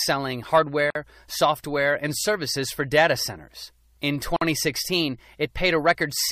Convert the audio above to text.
selling hardware, software, and services for data centers. In 2016, it paid a record